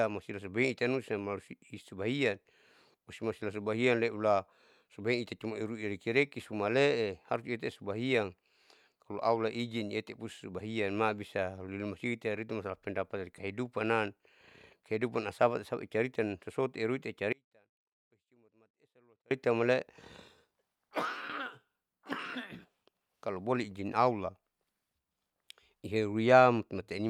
subahian usimalasubahian leula subahian itai mairui maireki reki sumale'e harus iate subahian. kalo allah izin iate pussubahian mabisa uliuli masaiita irutimasalah pendapat dari kehidupannan, kehidupan asapa asapa icaritan tosoti eruti ecarita carita male'e. kalo boleh izin allah iheruliam matainima